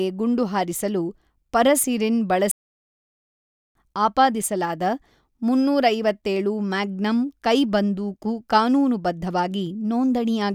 ಗುಂಡು ಹಾರಿಸಲು ಪರಸಿರಿನ್ ಬಳಸಿದ್ದಾರೆ ಆಪಾದಿಸಲಾದ ಮೂನ್ನೂರ ಐವತ್ತೇಳು -ಮ್ಯಾಗ್ನಮ್ ಕೈಬಂದೂಕು ಕಾನೂನುಬದ್ಧವಾಗಿ ನೋಂದಣಿಯಾಗಿದೆ.